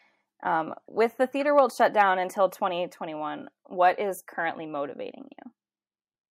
Um, with the theater world shut down until 2021, what is currently motivating you?